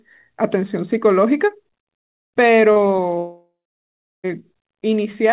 atención psicológica pero iniciar,